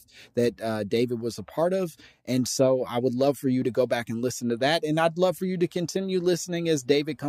that uh, David was a part of. And so I would love for you to go back and listen to that, and I'd love for you to continue listening as David